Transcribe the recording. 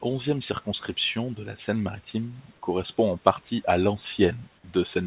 onzième circonscription de la Seine-Maritime correspond en partie à l'ancienne de